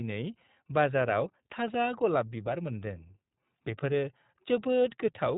दिनै बाजाराव थाजा गलाब बिबार मोन्दों। बेफोरो जोबोद गोथाव